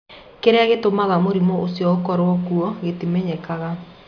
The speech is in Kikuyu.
Kĩrĩa gĩtũmaga mũrimũ ũcio ũkorũo kuo gĩtimenyekaga.